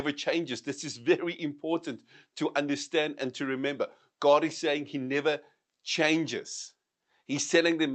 changes. This is very important to understand and to remember. God is saying he never changes. He's telling them,